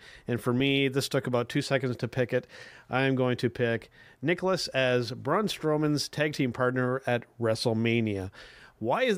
And for me, this took about two seconds to pick it. I am going to pick Nicholas as Braun Strowman's tag team partner at WrestleMania. Why is